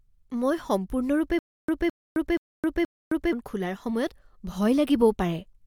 মই সম্পূৰ্ণৰূপে একাউণ্ট খোলাৰ সময়ত ভয় লাগিবও পাৰে।